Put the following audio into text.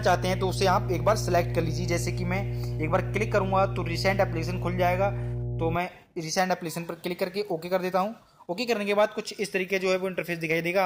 चाहते हैं तो उसे आप एक बार सेलेक्ट कर लीजिए जैसे कि मैं एक बार क्लिक करूंगा तो रिसेंट एप्लीकेशन खुल जाएगा तो मैं रिसेंट एप्लीकेशन पर क्लिक करके ओके कर देता हूँ ओके करने के बाद कुछ इस तरीके जो है वो इंटरफेस दिखाई देगा